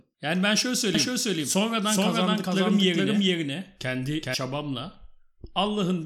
Yani ben şöyle söyleyeyim. Sonradan kazandıklarım yerine kendi çabamla Allah'ın